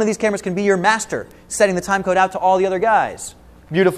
of these cameras can be your master, setting the time code out to all the other guys. Beautiful